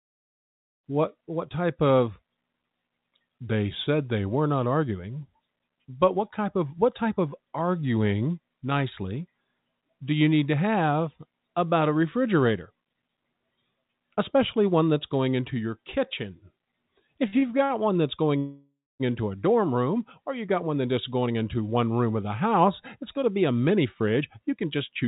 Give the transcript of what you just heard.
What, what type of, they said they were not arguing, but what type of, what type of arguing nicely do you need to have about a refrigerator? Especially one that's going into your kitchen if you've got one that's going into a dorm room, or you have got one that's just going into one room of the house, it's going to be a mini fridge. You can just choose